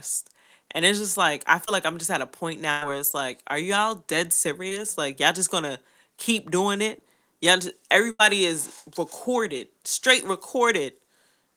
rest? And it's just like I feel like I'm just at a point now where it's like, are y'all dead serious? Like y'all just gonna keep doing it? Y'all just, everybody is recorded, straight recorded,